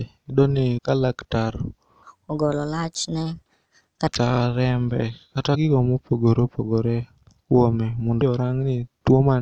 Iyudoni ka laktar ogolo lachne kata rembe kata gigo mopogore opogore kuome mondo obii orangni tuo mane